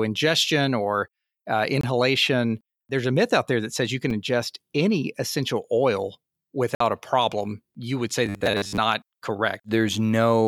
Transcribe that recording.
ingestion or uh, inhalation, there's a myth out there that says you can ingest any essential oil without a problem. You would say that that is not correct. There's no